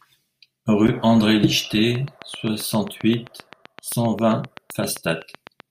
Rue André Lichtlé, soixante-huit, cent vingt Pfastatt